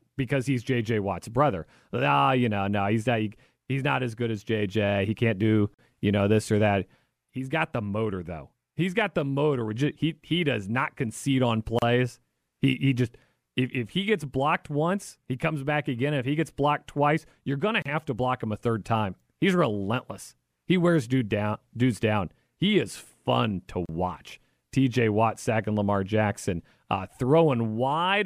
because he's JJ Watt's brother. Ah, oh, you know, no, he's not, he, he's not as good as JJ. He can't do, you know, this or that. He's got the motor though. He's got the motor. He he does not concede on plays. He he just if, if he gets blocked once, he comes back again. If he gets blocked twice, you're gonna have to block him a third time. He's relentless. He wears dude down, dudes down. He is fun to watch. TJ Watt sacking Lamar Jackson, uh, throwing wide